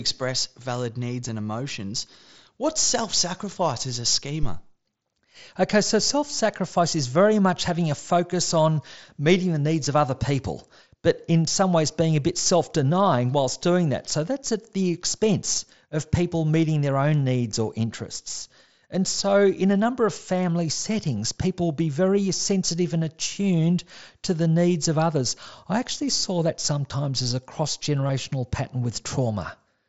express valid needs and emotions, what self sacrifice is a schema? Okay, so self sacrifice is very much having a focus on meeting the needs of other people, but in some ways being a bit self denying whilst doing that. So that's at the expense of people meeting their own needs or interests. And so, in a number of family settings, people will be very sensitive and attuned to the needs of others. I actually saw that sometimes as a cross generational pattern with trauma.